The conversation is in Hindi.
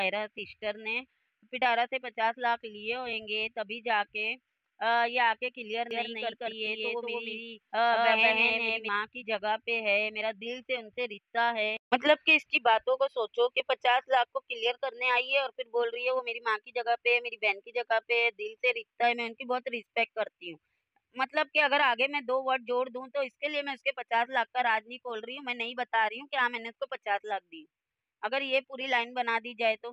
तायरा सिस्टर ने अठारह से पचास लाख लिए होंगे तभी जाके ये आके क्लियर नहीं करती है तो वो मेरी बहन है मेरी माँ की जगह पे है मेरा दिल से उनसे रिश्ता है मतलब कि इसकी बातों को सोचो कि पचास लाख को क्लियर करने आई है और फिर बोल रही है वो मेरी माँ की जगह पे है मेरी बहन की जगह पे है दिल से रिश्ता है मैं उनकी बहुत रिस्पेक्ट करती हूँ मतलब कि अगर आगे मैं दो वर्ड जोड़ दूँ तो इसके लिए मैं उसके पचास लाख का राज नहीं खोल रही हूँ मैं नहीं बता रही हूँ कि हाँ मैंने उसको पचास लाख दी अगर ये पूरी लाइन बना दी जाए तो